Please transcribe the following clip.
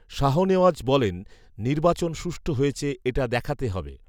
শাহনেওয়াজ বলেন, নির্বাচন সুষ্ঠূ হয়েছে এটা দেখাতে হবে